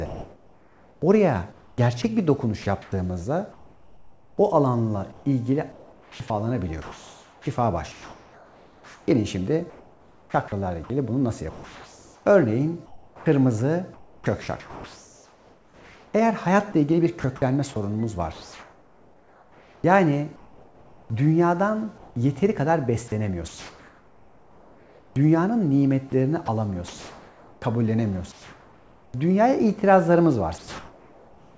oraya gerçek bir dokunuş yaptığımızda o alanla ilgili şifalanabiliyoruz. Şifa başlıyor. Gelin şimdi şakralarla ilgili bunu nasıl yapacağız? Örneğin kırmızı kök şakramız. Eğer hayatla ilgili bir köklenme sorunumuz varsa, yani dünyadan yeteri kadar beslenemiyorsak, dünyanın nimetlerini alamıyorsak, kabullenemiyorsak, dünyaya itirazlarımız varsa,